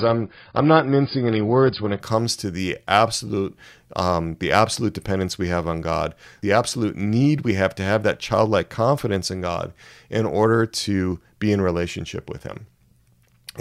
I'm I'm not mincing any words when it comes to the absolute um, the absolute dependence we have on God, the absolute need we have to have that childlike confidence in God in order to be in relationship with Him.